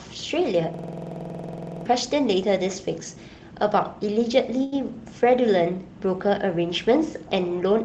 Australia questioned later this weeks about allegedly fraudulent broker arrangements and loan